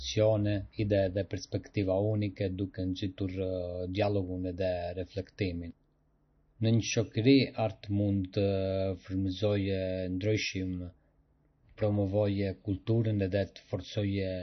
emocione, ide edhe perspektiva unike, duke nxitur dialogun edhe reflektimin. Në një shoqëri, arti mund të frymëzojë ndryshim, të promovojë kulturën edhe të forcojë